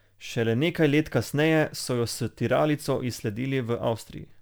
Šele nekaj let kasneje so jo s tiralico izsledili v Avstriji.